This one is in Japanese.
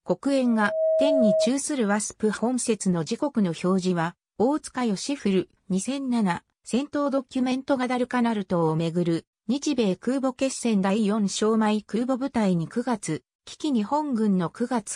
黒煙が天に中するワスプ本節の時刻の表示は、大塚義古2007戦闘ドキュメントガダルカナル島をめぐる日米空母決戦第4小米空母部隊に9月、危機日本軍の9月